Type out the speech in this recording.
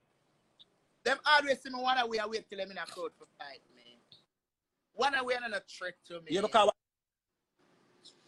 Them always see me one away Wait till them in a court for fight, man. One away and a trick to me. Yeah, because